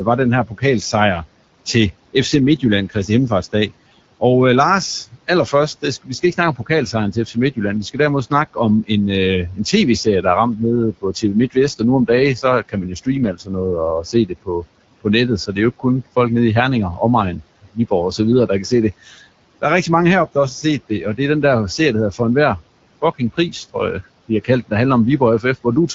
var den her pokalsejr til FC Midtjylland Kristi dag. Og øh, Lars, allerførst, det skal, vi skal ikke snakke om pokalsejren til FC Midtjylland, vi skal derimod snakke om en, øh, en tv-serie, der er ramt nede på TV MidtVest, og nu om dagen, så kan man jo streame altså noget og se det på på nettet, så det er jo ikke kun folk nede i Herninger, omegn, Viborg og så videre, der kan se det. Der er rigtig mange heroppe, der også har set det, og det er den der serie, der hedder For en hver fucking pris, tror jeg, de har kaldt den, der handler om Viborg FF, hvor du